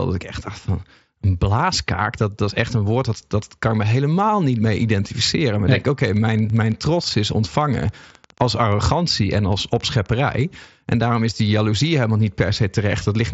dat ik echt dacht van, een blaaskaak, dat, dat is echt een woord dat, dat kan ik me helemaal niet mee identificeren. Maar nee. denk, oké, mijn, mijn trots is ontvangen als arrogantie en als opschepperij. En daarom is die jaloezie helemaal niet per se terecht. Dat ligt